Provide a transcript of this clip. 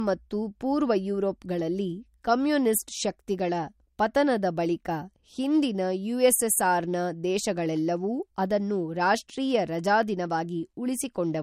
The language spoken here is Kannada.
ಮತ್ತು ಪೂರ್ವ ಯೂರೋಪ್ಗಳಲ್ಲಿ ಕಮ್ಯೂನಿಸ್ಟ್ ಶಕ್ತಿಗಳ ಪತನದ ಬಳಿಕ ಹಿಂದಿನ ಯುಎಸ್ಎಸ್ಆರ್ ನ ದೇಶಗಳೆಲ್ಲವೂ ಅದನ್ನು ರಾಷ್ಟ್ರೀಯ ರಜಾದಿನವಾಗಿ ಉಳಿಸಿಕೊಂಡವು